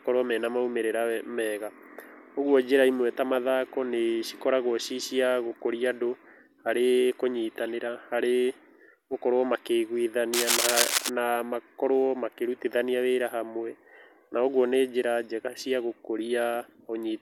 makorũo mena moimĩrĩra mega. Ũguo njĩra imwe ta mathako nĩ cikoragũo cii cia gũkũria andũ harĩ kũnyitanĩra, harĩ gũkorũo makĩiguithania na makorũo makĩrutithania wĩra hamwe na ũguo nĩ njĩra njega cia gũkũria